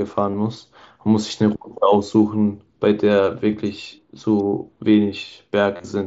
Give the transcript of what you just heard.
fahren muss. Man muss sich eine Route aussuchen, bei der wirklich so wenig Berge